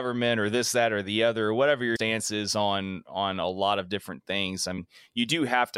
government or this, that, or the other, or whatever your stance is on, on a lot of different things, I mean, you do have